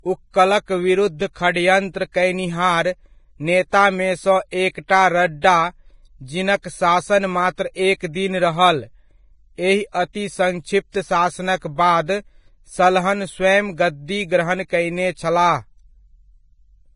उक्कलक विरुद्ध षडयन्त्र कयनिहार नेतामेसँ एकटा रड्डा, जिनक शासन मात्र एक दिन रहल, एहि अति संक्षिप्त शासनक बाद सलहन स्वयं गद्दी ग्रहण कयने छलाह।